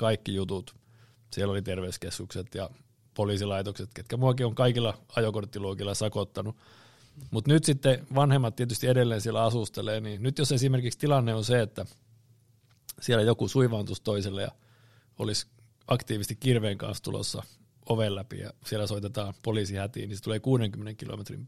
kaikki jutut. Siellä oli terveyskeskukset ja poliisilaitokset, ketkä muakin on kaikilla ajokorttiluokilla sakottanut. Mutta nyt sitten vanhemmat tietysti edelleen siellä asustelee, niin nyt jos esimerkiksi tilanne on se, että siellä joku suivaantus toiselle ja olisi aktiivisesti kirveen kanssa tulossa oven läpi ja siellä soitetaan hätiin, niin se tulee 60 kilometrin